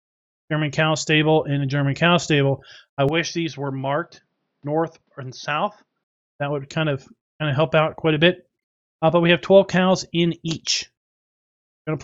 German cow stable and a German cow stable. I wish these were marked north and south. That would kind of kind of help out quite a bit. Uh, but we have 12 cows in each. You're going to